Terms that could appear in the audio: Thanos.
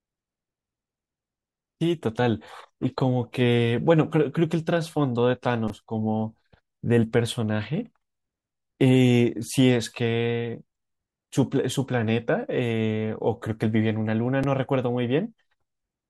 Sí, total. Y como que, bueno, creo, creo que el trasfondo de Thanos como del personaje, eh, sí es que su, pla- su planeta, eh, o creo que él vivía en una luna, no recuerdo muy bien.